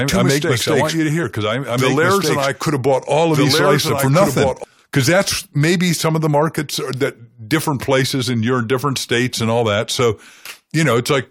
two mistakes. I want you to hear because I, I make mistakes. The Lairs and I could have bought all of East Islip for nothing because that's maybe some of the markets that different places and you're in different states and all that. So you know, it's like